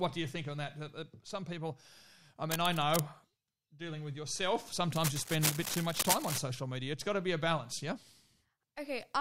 what do you think on that? Some people, I mean, I know dealing with yourself, sometimes you spend a bit too much time on social media. It's got to be a balance, yeah? Okay,